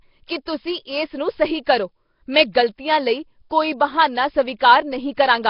ਕੀ ਤੁਸੀਂ ਇਸ ਨੂੰ ਸਹੀ ਕਰੋ। ਮੈਂ ਗ਼ਲਤੀਆਂ ਲਈ ਕੋਈ ਬਹਾਨਾ ਸਵੀਕਾਰ ਨਹੀਂ ਕਰਾਂਗਾ।